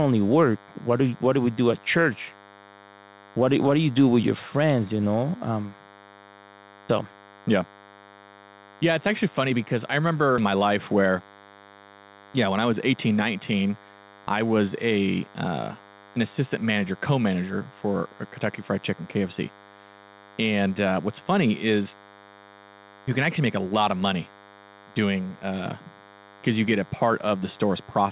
only work. What do you, what do we do at church? What do, what do you do with your friends? You know, um, so yeah, yeah. It's actually funny because I remember my life where, yeah, when I was 18, 19, I was a uh, an assistant manager, co-manager for Kentucky Fried Chicken, KFC. And uh, what's funny is you can actually make a lot of money doing because uh, you get a part of the store's profits,